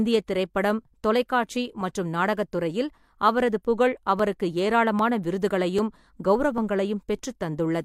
இந்திய திரைப்படம், தொலைக்காட்சி மற்றும் நாடகத் துறையில் அவரது புகழ் அவருக்கு ஏராளமான விருதுகளையும் கௌரவங்களையும் பெற்றுத் தந்துள்ளது.